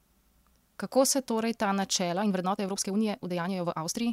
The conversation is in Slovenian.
Kako se torej ta načela in vrednote Evropske unije udejanjajo v Avstriji?